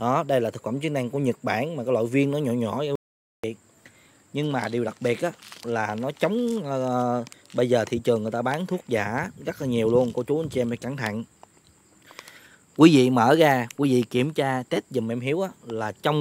đó đây là thực phẩm chức năng của Nhật Bản mà cái loại viên nó nhỏ nhỏ nguyên vị nhưng mà điều đặc biệt á, là nó chống uh, bây giờ thị trường người ta bán thuốc giả rất là nhiều luôn cô chú anh chị em phải cẩn thận quý vị mở ra quý vị kiểm tra test dùm em hiếu á, là trong